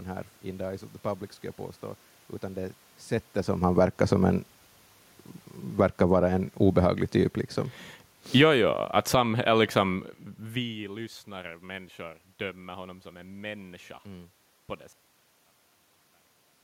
här in the eyes of the public, skulle jag påstå, utan det sättet som han verkar som en verkar vara en obehaglig typ. Liksom. ja, jo, att sam liksom, vi lyssnare, människor, dömer honom som en människa mm. på det sättet, att, att han verkar exakt.